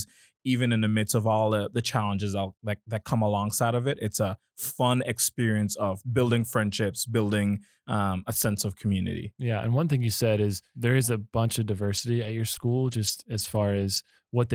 even in the midst of all the, the challenges that, like, that come alongside of it. It's a fun experience of building friendships, building um, a sense of community. Yeah. And one thing you said is there is a bunch of diversity at your school, just as far as what they